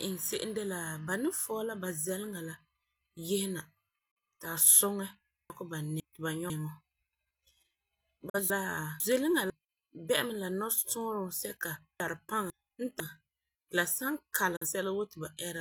iŋɛ se'em de la bala ni fɔɔ la ba zɛleŋa la yehena ta suŋɛ ti ba nyɔkɛ ba nɛŋɔ. Ba zɛleŋa laa bɛ mɛ la nutɔɔrum sɛka n tari paŋa ti la san kalam sɛla woo ti ba ɛɛra